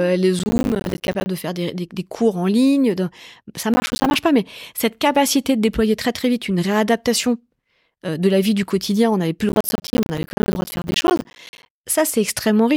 euh, les Zoom, euh, d'être capable de faire des, cours en ligne, ça marche ou ça marche pas. Mais cette capacité de déployer très très vite une réadaptation euh, de la vie du quotidien, on n'avait plus le droit de sortir, on avait quand même le droit de faire des choses. Ça, c'est extrêmement